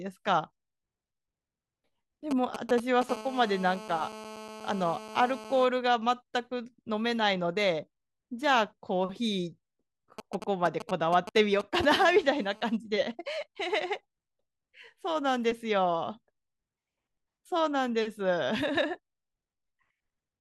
ですか。でも私はそこまでなんか、あの、アルコールが全く飲めないので、じゃあコーヒー、ここまでこだわってみようかな、みたいな感じで。そうなんですよ。そうなんです。